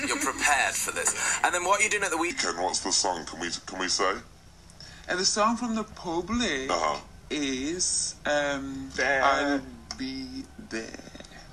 you're prepared for this. And then what are you doing at the weekend? What's the song? Can we can we say? And the song from the public uh-huh. is um, there. I'll Be There.